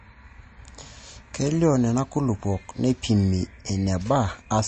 Keloy Nena kulupuok neipimi eneba